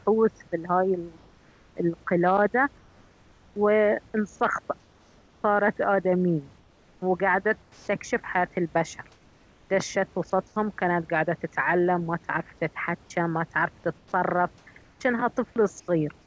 تحوس في الهاي القلادة وانسخطت صارت آدمية وقاعدة تستكشف حياة البشر دشت وسطهم كانت قاعدة تتعلم ما تعرف تتحكى ما تعرف تتصرف جنها طفل صغير